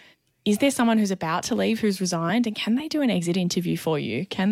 is there someone who's about to leave who's resigned and can they do an exit interview for you? Can